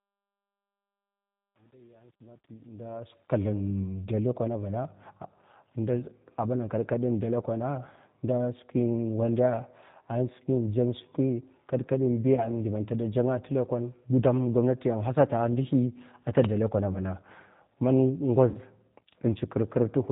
inde lekole a' wudahi an smat a' kaldin inde lekole a' wudahi nda kad' kada inde lekole nda skwi in vanda nda skwi in dzang nda wande kad kad nda skwi lekola gudam gwamnati an hasata a' ndohi gudam a' tede a lekole a' vna, man ngoz in tsa kirkir tuhot